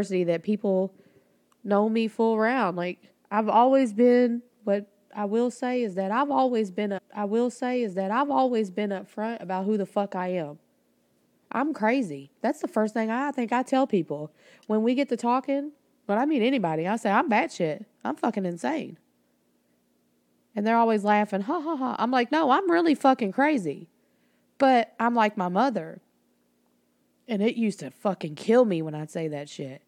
that people know me full round. Like I've always been what I will say is that I've always been upfront about who the fuck I am. I'm crazy. That's the first thing I think I tell people. When we get to talking, when I meet anybody, I say, I'm batshit. I'm fucking insane. And they're always laughing, ha ha ha. I'm like, no, I'm really fucking crazy. But I'm like my mother. And it used to fucking kill me when I'd say that shit